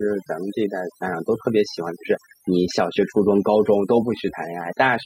是咱们这一代的家长，都特别喜欢，就是你小学、初中、高中都不许谈恋爱，大